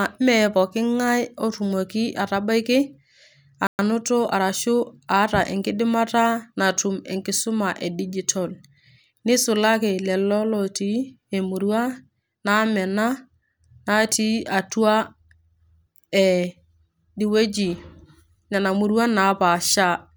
mee pookingai otumoki aitabaiki anoto ashu aata enkidimata natum enkisuma e digitol, neisulaki lelo lotii imurua namena natii atua idie wueji nena murua napaasha